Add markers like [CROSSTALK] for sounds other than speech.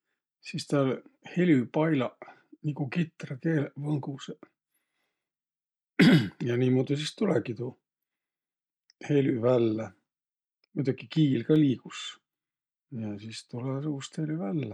sis täl helüpailaq nigu kitrakeeleq võngusõq. [NOISE] Ja niimuudu sis tulõgi tuu helü vällä. Muidoki kiil ka liigus. Ja sis tulõ suust helü vällä.